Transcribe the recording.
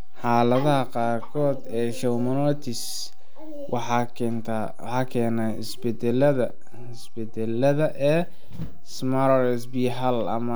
Xaaladaha qaarkood ee schwannomatosis waxaa keena isbeddelada (isbeddellada) ee SMARCB hal ama